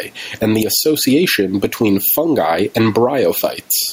and the association between fungi and bryophytes.